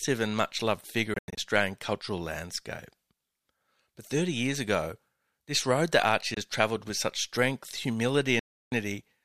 and much loved figure in the Australian cultural landscape. But 30 years ago, this road the archers travelled with such strength, humility, dignity